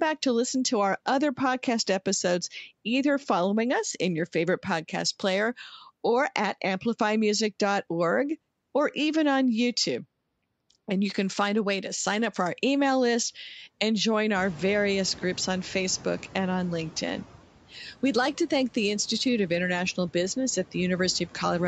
back to listen to our other podcast episodes, either following us in your favorite podcast player or at amplifymusic.org or even on YouTube. And you can find a way to sign up for our email list and join our various groups on Facebook and on LinkedIn. We'd like to thank the Institute of International Business at the University of Colorado